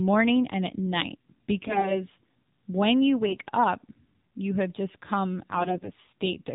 morning and at night because when you wake up, you have just come out of a state that